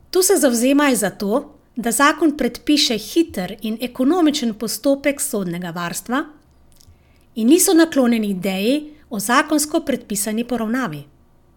Tu se zavzemajo za to, da zakon predpiše hiter in ekonomičen postopek sodnega varstva, in niso naklonjeni ideji o zakonsko predpisani poravnavi.